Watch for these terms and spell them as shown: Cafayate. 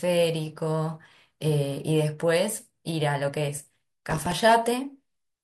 teleférico, eh, y después ir a lo que es Cafayate